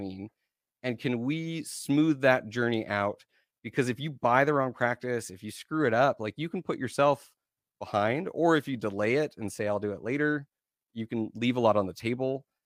and can we smooth that journey out because if you buy the wrong practice if you screw it up like you can put yourself behind or if you delay it and say i'll do it later you can leave a lot on the table